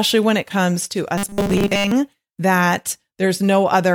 when it comes to us believing that there's no other